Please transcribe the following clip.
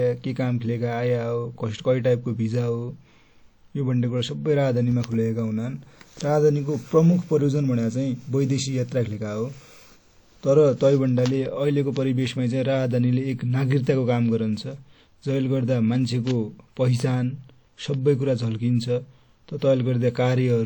के काम कि लेखा आया हो, कै टाइप को भिसा हो यो सब्बै राहादानि मा खुलाएको हुन्छ। राहादानि को प्रमुख प्रयोजन भनेको चाइ बैदेसिक यात्रा कि लेखा हो, तर तै भन्दा ले ऐले को परिबेस मा चाइ राहादानि ले एक नागरिकता को काम गरन्छ । जैले गर्दा मान्छे को पहिचान सबै कुरा झल्किन्छ। तैले गर्ने कार्य